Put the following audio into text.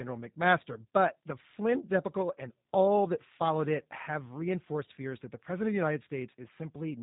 General McMaster, but the Flynn debacle and all that followed it have reinforced fears that the president of the United States is simply